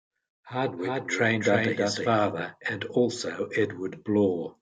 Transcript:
Hardwick trained under his father and also Edward Blore.